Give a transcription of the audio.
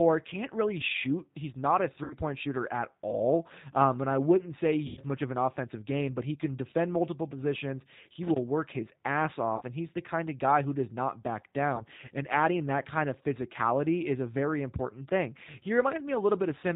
4, can't really shoot. He's not a three point shooter at all. Um, and I wouldn't say he has much of an offensive game, but he can defend multiple positions. He will work his ass off, and he's the kind of guy who does not back down. And adding that kind of physicality is a very important thing. He reminds me a little bit of Semi